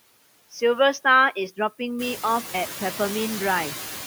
Silvester is dropping me off at Pemimpin Drive